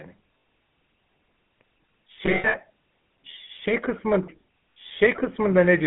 yani. Şeyde şey kısmı şey kısmında ne